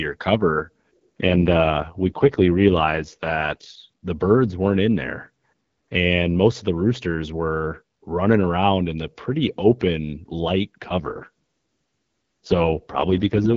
cover. And uh, we quickly realized that the birds weren't in there. And most of the roosters were running around in the pretty open, light cover. So, probably because it